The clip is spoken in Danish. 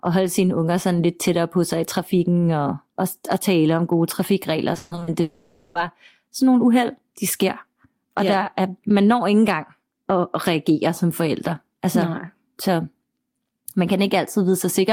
at holde sine unger sådan lidt tættere på sig i trafikken, og, og, og tale om gode trafikregler og sådan noget. Men det bare, sådan nogle uheld, de sker. Og ja. der er, man når ikke engang at, at reagere som forældre. Altså, Nej. Så man kan ikke altid vide sig sikker,